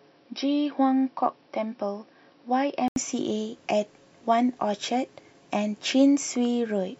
Ji Huang Kok Temple Y M C A at one Orchard and Chin Swee Road